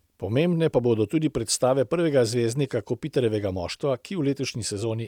Pomembne pa bodo tudi predstave prvega zvezdnika Kopitarjevega moštva, ki v letošnji sezoni